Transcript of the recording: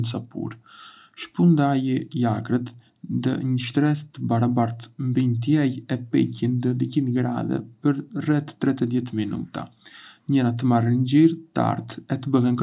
sapúr. Shpërndaji lakrat ndë një shtresë të barabartë mbi një tjel e piqi ndë di qind°C për rreth thridjet minuta, njèra të marrin ngjyrë të artë e të bëhen